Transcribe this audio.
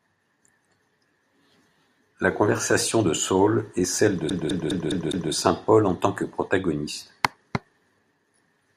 La conversion de Saül est celle de saint Paul en tant que protagoniste.